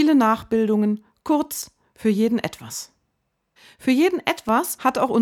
Nachbildungen, kurz für jeden etwas. Für jeden etwas hat auch